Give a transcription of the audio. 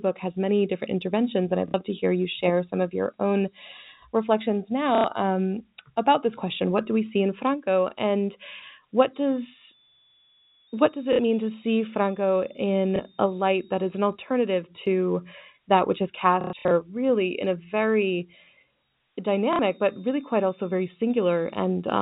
book has many different interventions, and I'd love to hear you share some of your own reflections now um, about this question: What do we see in Franco, and what does what does it mean to see Franco in a light that is an alternative to that which has cast her really in a very dynamic, but really quite also very singular and